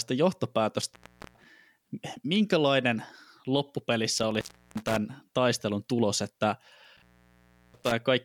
johtopäätöstä, minkälainen loppupelissä tämän taistelun tulos, että ottaen kaikki